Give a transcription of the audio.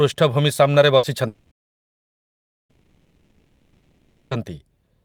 ପୃଷ୍ଠଭୂମି ସାମ୍ନାରେ ବସିଛନ୍ତି, କହୁଛନ୍ତି,